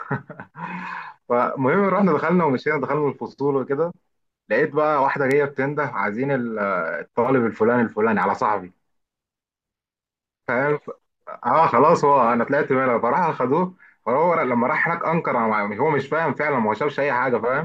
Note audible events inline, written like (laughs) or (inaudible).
(laughs) فالمهم رحنا دخلنا ومشينا دخلنا الفصول وكده لقيت بقى واحده جايه بتنده عايزين ال- الطالب الفلاني الفلاني على صاحبي فاهم ف- اه خلاص هو انا طلعت بالها فراح خدوه فهو لما راح هناك انكر على- هو مش فاهم فعلا ما هو شافش اي حاجه فاهم